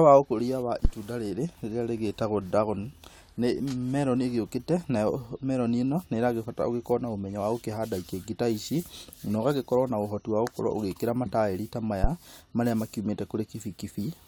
wa ũkũria wa itunda rĩrĩ rĩrĩa rĩgĩtagwo dragon nĩ meroni ĩgĩũkĩte nayo meroni ĩno nĩrabatara ũgĩkorwo na ũmenyo wa gũkĩhanda ikĩngĩ ta ici no ũgagĩkorwo na ũhoti wa gũgĩkĩra mataĩri ta maya marĩa makiũmĩte kũrĩ kibikibi,